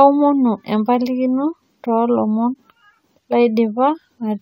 Kaomonu empalikino toolomon laidipa